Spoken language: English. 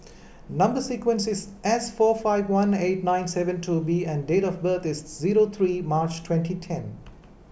Number Sequence is S four five one eight nine seven two B and date of birth is zero three March twenty ten